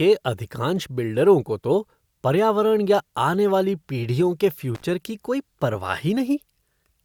के अधिकांश बिल्डरों को तो पर्यावरण या आने वाली पीढ़ियों के फ़्यूचर की कोई परवाह ही नहीं।